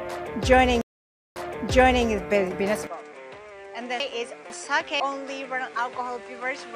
joining Vinexpo. And then sake is only one alcohol beverage